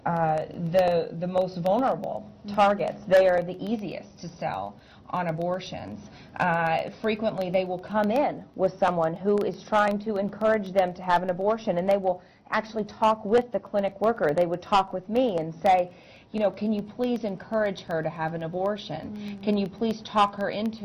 uh, the, the most vulnerable mm-hmm. targets. They are the easiest to sell on abortions. Uh, frequently, they will come in with someone who is trying to encourage them to have an abortion, and they will actually talk with the clinic worker. They would talk with me and say, you know, can you please encourage her to have an abortion? Mm. Can you please talk her into